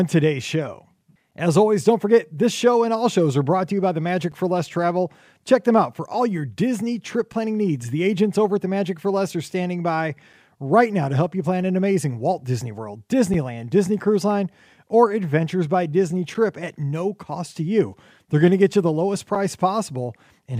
today's show. As always, don't forget this show and all shows are brought to you by the Magic for Less Travel. Check them out for all your Disney trip planning needs. The agents over at the Magic for Less are standing by right now to help you plan an amazing Walt Disney World, Disneyland, Disney Cruise Line, or Adventures by Disney trip at no cost to you. They're going to get you the lowest price possible and